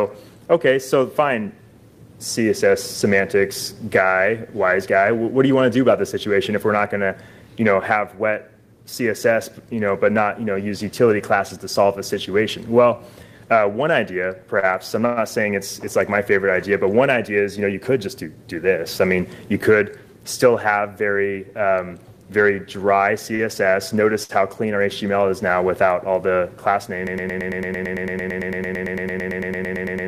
okay so fine css semantics guy wise guy what do you want to do about this situation if we're not going to you know, have wet CSS, you know, but not, you know, use utility classes to solve a situation? Well, uh, one idea, perhaps, I'm not saying it's, it's like my favorite idea, but one idea is, you know, you could just do, do this. I mean, you could still have very, um, very dry CSS. Notice how clean our HTML is now without all the class names. ideal